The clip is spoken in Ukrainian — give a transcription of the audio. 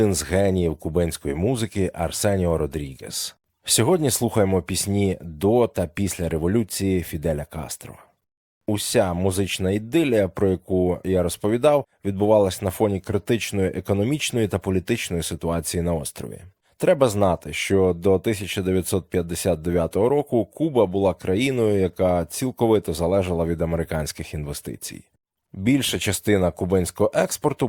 з геніїв кубинської музики Арсеніо Родрігес. Сьогодні слухаємо пісні до та після революції Фіделя Кастро. Уся музична ідилія, про яку я розповідав, відбувалась на фоні критичної економічної та політичної ситуації на острові. Треба знати, що до 1959 року Куба була країною, яка цілковито залежала від американських інвестицій. Більша частина кубинського експорту